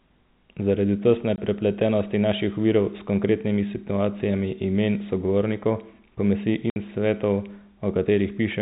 Zaradi tesne prepletenosti naših virov s konkretnimi situacijami imen sogovornikov, komisij in svetov, o katerih pišemo,